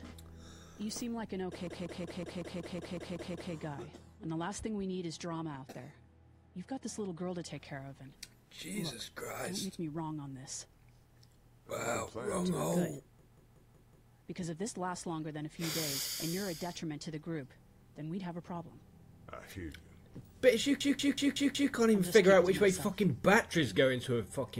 You seem like an okay guy, and the last thing we need is drama out there. You've got this little girl to take care of, and... Jesus look, Christ. Don't make me wrong on this. Wow, wrong Good, because if this lasts longer than a few days, and you're a detriment to the group, then we'd have a problem. A hear you. you can't even figure out which way myself. fucking batteries go into a fucking